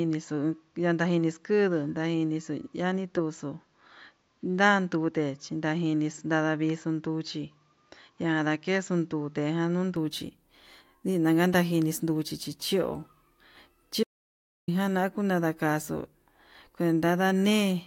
njinixu yanda ndini ngunu naix inixuu yani tuxu'u, ndan ndute yaxhini ndanavi ixun nduchí ñandakexu ndute ján uun nduchi yiyajana kini yindixnduu, nduchi chi chiuu yee jan nanan ndakaxu kuenta ndane'e